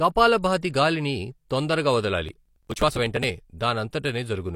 కపాలభాతి గాలిని తొందరగా వదలాలి ఉశ్చాస వెంటనే దానంతటనే జరుగును.